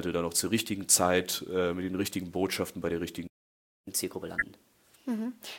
dann auch zur richtigen Zeit äh, mit den richtigen Botschaften bei der richtigen Zielgruppe landen. Mhm.